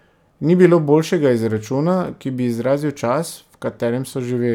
Ni bilo boljšega izračuna, ki bi izrazil čas, v katerem so živeli.